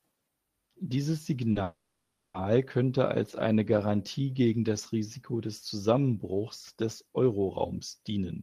Dieses Signal könnte als eine Garantie gegen das Risiko des Zusammenbruchs des Euroraums dienen.